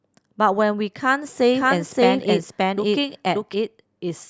but when we can't save and spend it looking at it is